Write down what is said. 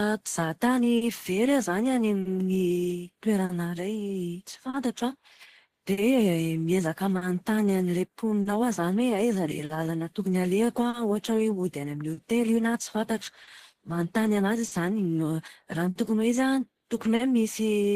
mpizaha tany very aho izany any amin'ny toerana iray tsy fantatro an, dia miezaka manontany an'ilay mponina ao aho izany hoe aiza ilay lalana tokony alehako an, ohatra hoe hody any amin'ny hotely io na tsy fantatro. Manontany anazy aho izany ny na- raha ny tokony ho izy an, tokony hoe misy